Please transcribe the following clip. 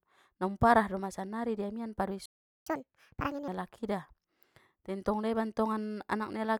na umparah doma sannari di amian pado ison parange ni alaki da tentong debantongan anak ni alak